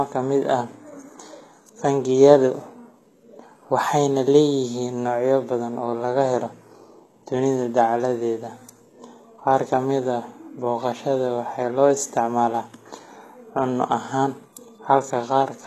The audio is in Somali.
ka mid ah fungi yada, waxayna leeyihiin noocyo badan oo laga helo dunida dacaladeeda. Qaar ka mid ah boqoshaada waxaa loo isticmaalaa cunno ahaan, halka qaar